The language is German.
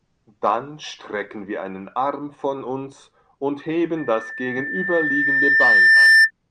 Dann strecken wir einen Arm von uns und heben das gegenüberliegende Bein an.